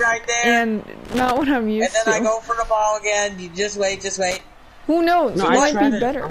right and not what I'm used to. And then to. I go for the ball again. You just wait, just wait. Who knows? No, it might be it. better.